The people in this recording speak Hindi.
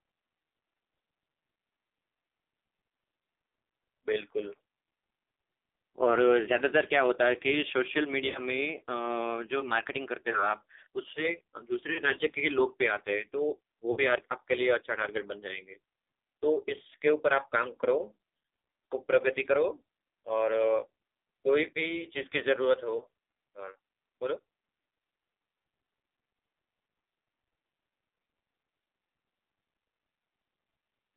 बिल्कुल और ज्यादातर क्या होता है कि सोशल मीडिया में अ, जो मार्केटिंग करते हो आप उससे दूसरे राज्य के लोग भी आते हैं तो वो भी आर- आपके लिए अच्छा टारगेट बन जाएंगे तो इसके ऊपर आप काम करो खूब प्रगति करो और अ, कोई भी चीज की जरूरत हो हाँ बोलो